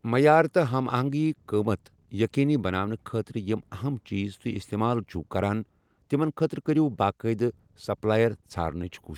معیار تہٕ ہم آہنٛگی قٕمَت یقینی بناونہٕ خٲطرٕ یِم اَہَم چیٖز تُہۍ استعمال چھِو کران تِمَن خٲطرٕ کٔرِو باقاعدٕ سپلائر ژھارنٕچ